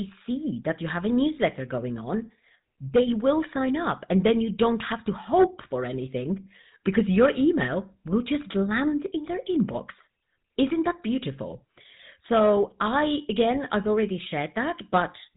see that you have a newsletter going on, they will sign up and then you don't have to hope for anything because your email will just land in their inbox. Isn't that beautiful? So I, again, I've already shared that, but